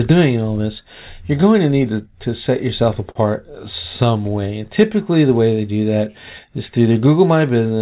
is doing all this, you're going to need to, to set yourself apart some way. And typically, the way they do that is through their Google My Business